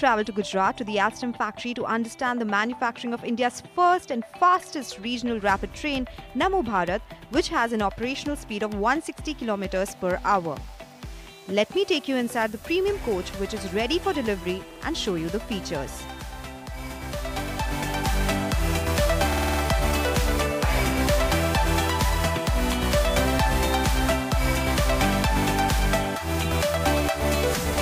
traveled to Gujarat to the Alstom factory to understand the manufacturing of India's first and fastest regional rapid train, Namo Bharat, which has an operational speed of 160 km per hour. Let me take you inside the premium coach which is ready for delivery and show you the features.